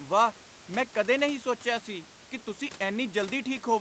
ਵਾਹ! ਮੈਂ ਕਦੇ ਨਹੀਂ ਸੋਚਿਆ ਸੀ ਕਿ ਤੁਸੀਂ ਇੰਨੀ ਜਲਦੀ ਠੀਕ